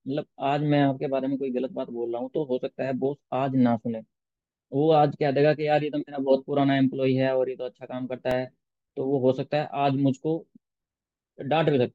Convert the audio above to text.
मतलब आज मैं आपके बारे में कोई गलत बात बोल रहा हूँ तो हो सकता है बॉस आज ना सुने वो आज कह देगा कि यार ये तो मेरा बहुत पुराना एम्प्लॉय है और ये तो अच्छा काम करता है तो वो हो सकता है आज मुझको डांट भी सकता